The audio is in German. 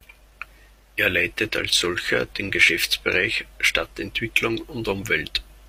Er leitet als solcher den Geschäftsbereich Stadtentwicklung und Umwelt.